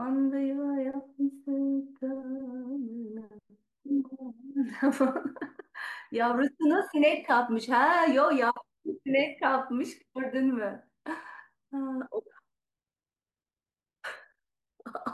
Manda yuva yapmış sürekli ona. Yavrusuna sinek kapmış. Ha yo yavrusu sinek kapmış gördün mü? Ha, o da